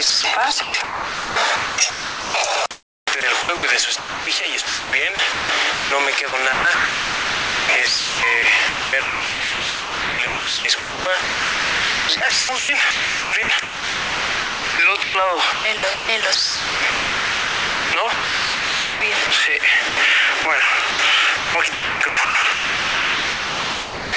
Del juego y de su estrategia y está muy bien, no me quedó nada. Este, pero me ofreció una disculpa, yo le ofrecí una disculpa. Ya estamos bien, estamos bien. Del otro lado. Melos, melos. ¿No? Súper bien. Sí. Bueno, Vamos a quitar el micrófono.